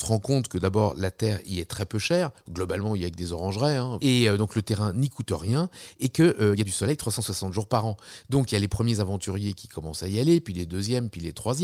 se rend compte que d'abord la terre y est très peu chère. Globalement, il y a que des orangerais, hein, et donc le terrain coûte rien et qu'il euh, il y a du soleil 360 jours par an. Donc il y a les premiers aventuriers qui commencent à y aller, puis les deuxièmes, puis les troisièmes.